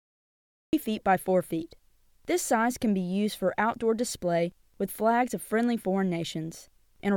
feet by 4 feet. This size can be used for outdoor display with flags of friendly foreign nations, and